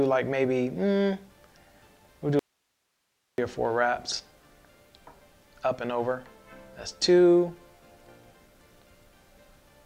like maybe, mm, we'll do or four wraps up and over. That's two,